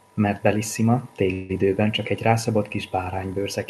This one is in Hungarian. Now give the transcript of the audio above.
Mert Bellissima télidőben csak egy rászabott kis báránybőr